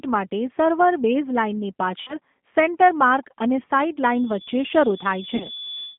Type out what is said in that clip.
માટે સર્વર બેઝલાઇનની પાછળ, સેન્ટર માર્ક અને સાઇડલાઇન વચ્ચે શરૂ થાય છે.